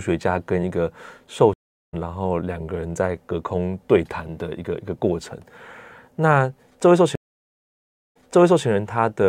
学家跟一个受人，然后两个人在隔空对谈的一个一个过程。那这位受刑人，他